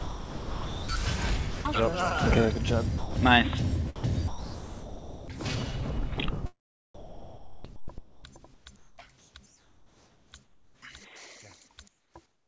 Okay, good job. Nice.